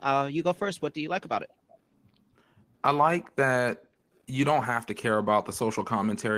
Uh, you go first. What do you like about it? I like that you don't have to care about the social commentary